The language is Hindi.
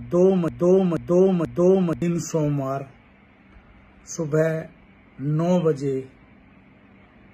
दिन सोमवार सुबह नौ बजे